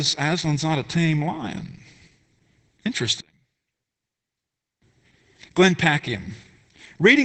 Aslan's not a tame lion. Interesting. Glenn Packiam. Reading